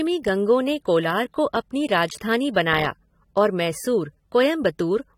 गंगों ने कोलार को अपनी राजधानी बनाया और मैसूर, कोयंबतूर